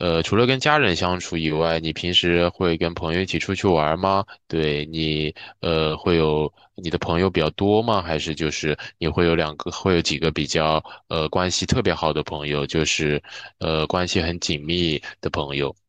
呃，除了跟家人相处以外，你平时会跟朋友一起出去玩吗？对你呃，会有你的朋友比较多吗？还是就是你会有两个，会有几个比较呃关系特别好的朋友，就是呃关系很紧密的朋友？